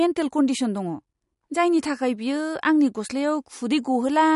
mental condition दङ, जायनि थाखाय बियो आंनि गस्लायाव खुदै गहोला